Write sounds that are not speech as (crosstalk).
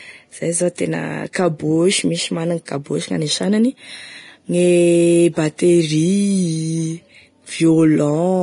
e Mercees Mercedes io malaza aminay agny, Citroên, (hesitation) BMW, (hesitation) Porsche